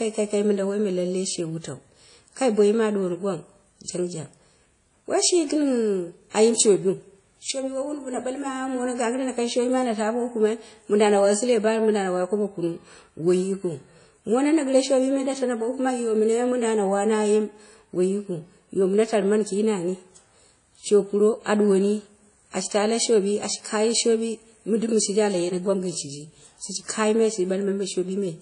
kai kai kai minda woi me, lalle shi she wutau kai boyi me a ɗuwoni gwang jang jang woi shi gɨn ayim shoobiu shoobi wo min bina ah moone gang gɨtr koonbu me ana ta ɓo wupɨma, mondin ana wai sule baat, monding ana wai kobo kunung, woi yikiu, mone ne gɨre shoowii me kanje, yo mina mondin ana wani ayim, woi yikiu, yowo mina tarmani kii nani shoowi puro a ɗuwoni ashi taa le shoopi ashi kaaye shooɓi mɗn ɗɨm. Shiji ala aye yerei gwang gɨn shiji, shiji kayi mai shiji ɓalmai me shoob ii one